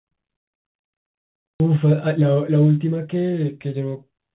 Uf, ah, ah, la, la última que, que yo no